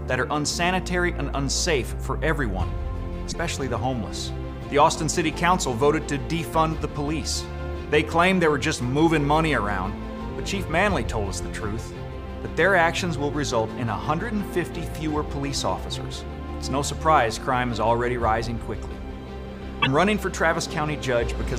that are unsanitary and unsafe for everyone, especially the homeless. The Austin City Council voted to defund the police. They claimed they were just moving money around, but Chief Manley told us the truth that their actions will result in 150 fewer police officers. It's no surprise crime is already rising quickly. I'm running for Travis County Judge because